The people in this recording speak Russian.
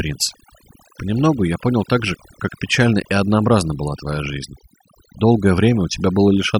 принц, понемногу я понял так же, как печально и однообразна была твоя жизнь. Долгое время у тебя было лишь